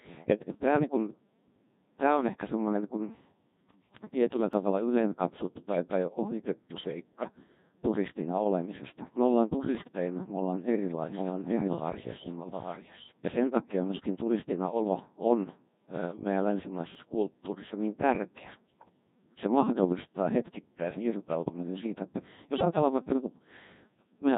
tämä niinku, on ehkä semmoinen niinku tietyllä tavalla yleen katsottu tai, tai ohitettu seikka turistina olemisesta. Me ollaan turisteina, me ollaan erilaisia kuin me ollaan arjessa. Ja sen takia myöskin turistina olo on meidän länsimaisessa kulttuurissa niin tärkeä. Se mahdollistaa hetkittäisen irtautumisen siitä, että jos ajatellaan vaikka niin meidän